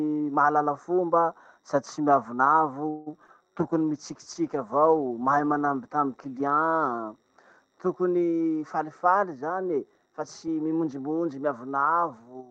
mahalala fomba sady tsy miavonavo, tokony mitsikitsiky avao, mahay manambitamby clients. Tokony falifaly zany e, fa tsy mimonjomonjo miavonavo,